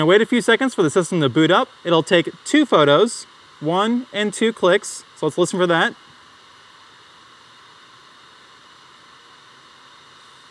gonna wait a few seconds for the system to boot up. It'll take two photos, one and two clicks. So let's listen for that.